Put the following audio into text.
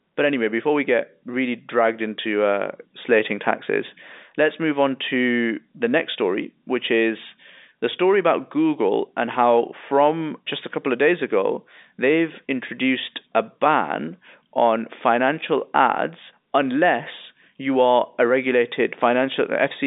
But anyway, before we get really dragged into uh, slating taxes, let's move on to the next story, which is the story about Google and how, from just a couple of days ago, they've introduced a ban on financial ads unless you are a regulated financial FCA